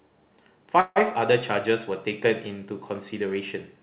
five other charges were taken into consideration